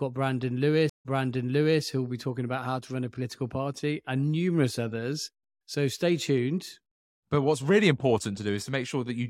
got Brandon Lewis, who will be talking about how to run a political party and numerous others. So stay tuned. But what's really important to do is to make sure that you